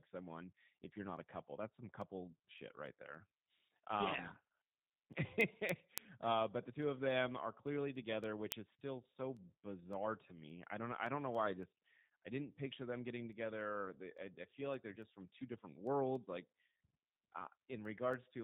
someone if you're not a couple. That's some couple shit right there. Um, yeah. uh, but the two of them are clearly together, which is still so bizarre to me. I don't know. I don't know why. I just I didn't picture them getting together. They, I, I, feel like they're just from two different worlds. Like uh, in regards to